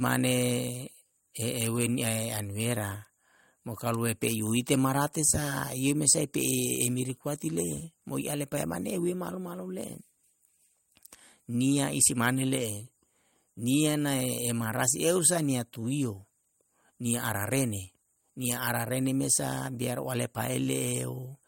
mane e euwe ni ae an wera mo kalue pei uite marate sa ieme sae pei miri kuati le'e mo i lepae mane ehue malo malo le'e niya isi mane le'e niya nae e marasi eu sa nia tuwiyo, niya ararene, niya ararene mesa biar o alepae le'e